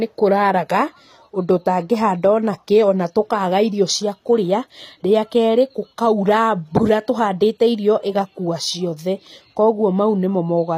nĩkũraraga, ũndũ ũtangĩhanda ona kĩ, ona tũkaga irio cia kũrĩa, rĩa kerĩ, gũkaura mbura tũhandĩte irio ĩgakua ciothe, koguo mau nĩmo